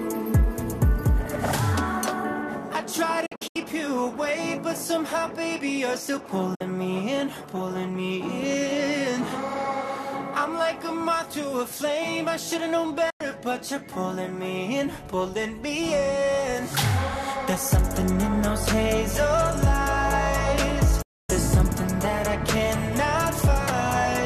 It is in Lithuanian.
away, but somehow, baby, you're still pulling me in, pulling me in. I'm like a moth to a flame, I should've known better, but you're pulling me in, pulling me in. There's something in those hazel eyes.